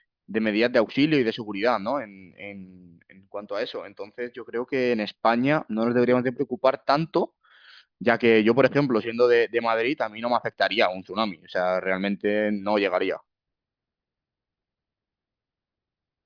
de medidas de auxilio y de seguridad, ¿no? En, en, en cuanto a eso. Entonces yo creo que en España no nos deberíamos de preocupar tanto ya que yo, por ejemplo, siendo de, de Madrid, a mí no me afectaría un tsunami, o sea, realmente no llegaría.